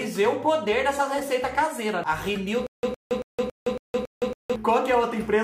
vê o poder dessas receitas caseiras. A Renil da Qual que é a outra empresa